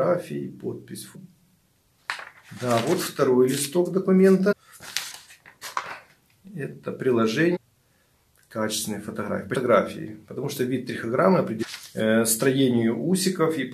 фотографии, подпись Да, вот второй листок документа это приложение, качественные фотографии. фотографии? Потому что вид трихограммы определяют э, строению усиков и по